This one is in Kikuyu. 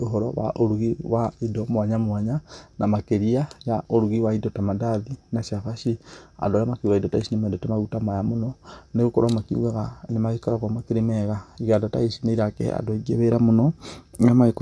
ũhoro wa ũrugi wa indo mwanya mwanya na makĩria ũrugi wa indo ta mandathi na cabaci, andũ arĩa makĩgũraga indo ta ici nĩmakendete maguta maya mũno nĩgũkorwa makiugaga nĩmakĩrĩ mega, iganda ta ici nĩirakĩhe andũa aingĩ wĩra mũno nĩmo makoragwa